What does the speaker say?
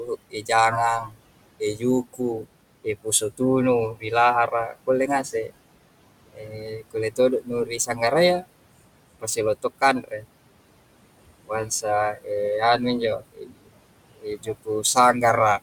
jangang, juku puso tunu rilahara. Kulle ngase'. kulle todo' nu risanggarayya, nipasilau' to' kanre. Abbansa anu injo, juku sanggara,